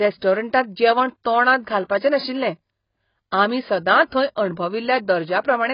रेस्टॉरंटांत जेवण तोंडांत घालपाचें नाशिल्लें. आमी सदां थंय अणभविल्ल्या दर्ज्या प्रमाणें